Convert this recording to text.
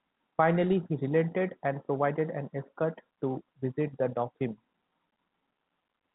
Finally, he relented, and provided an escort to visit the Dauphin.